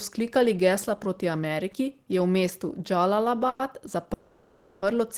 vzklikali gesla proti Ameriki, je v mestu Džalalabad zaprlo